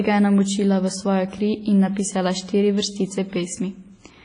Tega je namočila v svojo kri in napisala štiri vrstice pesmi.